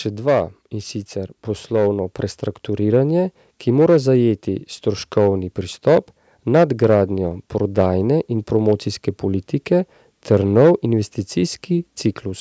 še dva, in sicer poslovno prestrukturiranje, ki mora zajeti stroškovni pristop, nadgradnjo prodajne in promocijske politike ter nov investicijski ciklus.